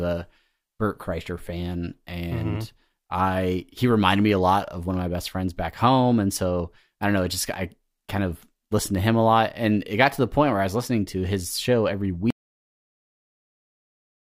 a Bert Kreischer fan, and mm-hmm. I he reminded me a lot of one of my best friends back home, and so I don't know, it just I kind of listened to him a lot, and it got to the point where I was listening to his show every week,